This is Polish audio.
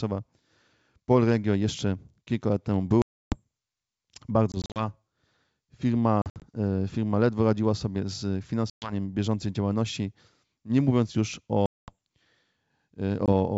Polregio jeszcze kilka lat temu była bardzo zła. Firma, e, firma ledwo radziła sobie z finansowaniem bieżącej działalności, nie mówiąc już o, e, o,